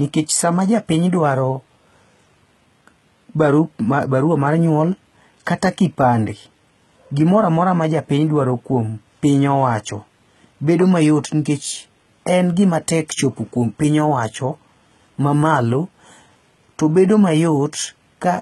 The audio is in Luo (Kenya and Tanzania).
nikech sama japiny dwaro baruwa mar nyuok kata kipande, gimoro amora ma japiny dwaro kuom piny owacho, bedo mayot nikech en gima tek chopo kuom piny owacho mamalo to bedo mayot ka